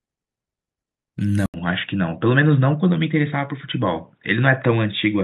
Não, acho que não. Pelo menos não quando eu me interessava por futebol. Ele não é tão antigo